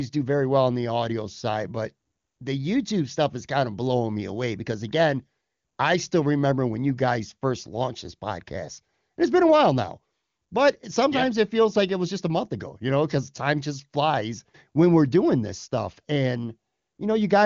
do very well on the audio side, but the YouTube stuff is kind of blowing me away because again, I still remember when you guys first launched this podcast. And it's been a while now. But sometimes yeah. it feels like it was just a month ago, you know, because time just flies when we're doing this stuff. And, you know, you guys